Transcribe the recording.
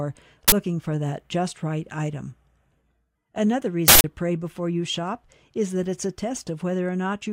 looking for that just right item. Another reason to pray before you shop is that it's a test of whether or not you